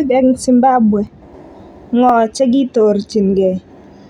eng Zimbabwe:ngo che ketoorjingei?